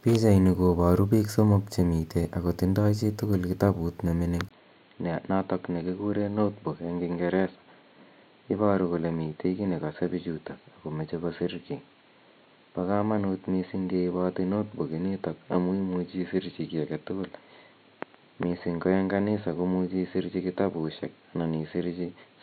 Pichaini koparu piik somok che mitei ako tindai chi age tugul kitabut ne mining' notok ne kikure notebook eng' kingeresa. Iparu kole mitei ki ne kase pichutok ako mache kosrchi. Po kamanut missing' ke ipati notebook initok amu imuchi ki age tugul, missing' ko eng kanisa ko muchi isirchi kitabusiek anan isirchi